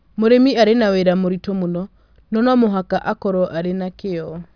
Mũrĩmi arĩ na wĩra mũritũ mũno, no no mũhaka akorũo arĩ na kĩyo